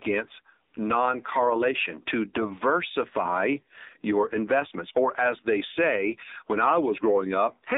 against non correlation, to diversify your investments. Or as they say, when I was growing up,